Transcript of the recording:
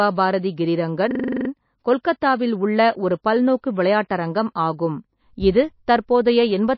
பாரதி கிரிரங்கன், கொல்கத்தாவில் உள்ள ஒரு பல்நோக்கு விளையாட்டரங்கம் ஆகும், இது தற்போதைய எண்பத்தி